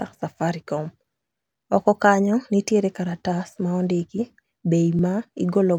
safaricom. Oko kanyo nitiere kalatas ma ondiki bei ma igolo